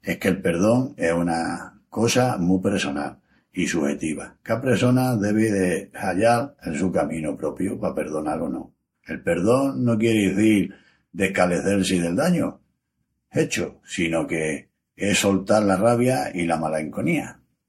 es que'l perdón es una cosa mu pressonal i sujetiva. Cá pressona devi de hallal el su caminu propiu pa perdonal o no. El perdón no quieri izil descalecel-si del dañu hechu, sino que es soltal la ravia i la malaenconía.